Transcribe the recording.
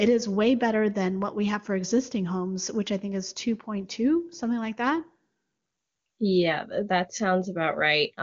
it is way better than what we have for existing homes, which I think is two point two, something like that. Yeah, that sounds about right.